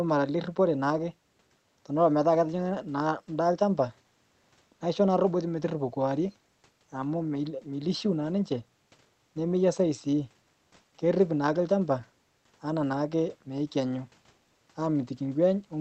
mara leripore naake tenaa omeeta netijingaa naakeendaa olchamba naishoo naa roboti metiripo kewarie amu meilishiu naa ninche nemeyiasayu sii kerip naake olchamba enaa naake nekenyu amitikii ngweny